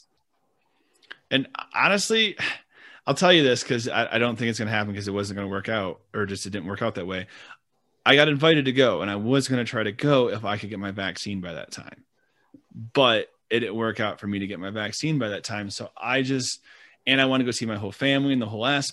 and honestly i'll tell you this because I, I, don't think it's going to happen because it wasn't going to work out or just it didn't work out that way i got invited to go and i was going to try to go if i could get my vaccine by that time but it didn't work out for me to get my vaccine by that time so i just and I want to go see my whole family and the whole aspect.